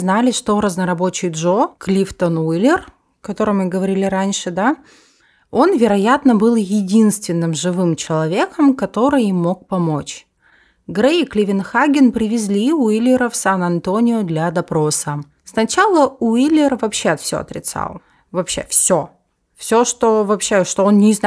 знали, что разнорабочий Джо, Клифтон Уиллер, о котором мы говорили раньше, да, он, вероятно, был единственным живым человеком, который им мог помочь. Грей и Кливенхаген привезли Уиллера в Сан-Антонио для допроса. Сначала Уиллер вообще все отрицал. Вообще все. Все, что вообще, что он не